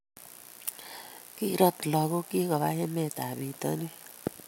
kiirot lagokchich koba emetab bitonin